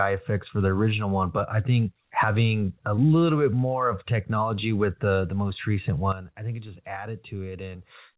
effects for the original one, but I think having a little bit more of technology with the the most recent one, I think it just added to it. And